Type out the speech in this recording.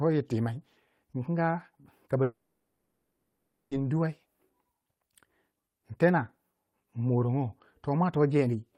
ʟᴀʟʟᴀɪ ʙᴜ ᴄʜᴡɪ ʙᴜ ɴʏᴀɴᴋɪ ᴍɪ ɪɴᴋɪɴɢᴀ ʙᴀᴋᴏʙᴏ ᴡᴇɪ ᴍᴜ ᴄʜᴡɪʙᴜ ʏɪʀ ᴛᴜ ᴄɪᴋᴀ ᴄʜᴀᴘᴀɴɢᴀɪ ʏɪʀ ᴛɪᴍᴀɪ, ᴛᴏ ᴍᴇʀ ᴛᴏ ʏɪʀ ᴛɪᴍᴀɪ ɪɴᴋɪɴɢᴀ ᴋᴀ ʙᴀ ɴᴇᴍ ᴡᴇɪ ᴋᴀʙᴀ ᴊɪɴᴅɪ ᴡᴇɪ ɪɴᴛᴇɴᴀ ɪɴ ᴍᴏʀᴏɴɢᴏ ᴛᴏ ᴍᴀ ᴛᴏ ᴊᴇɴᴅɪ